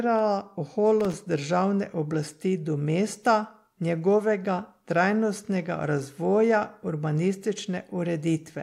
oholost državne oblasti do mesta, njegovega trajnostnega razvoja, urbanistične ureditve.